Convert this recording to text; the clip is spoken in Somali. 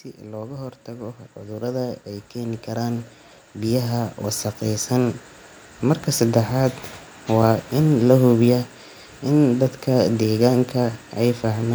looga hortago cudurrada ay keeni karaan biyaha wasakhaysan. Marka saddexaad, waa in la hubiyaa in dadka deegaanka ay fahmaan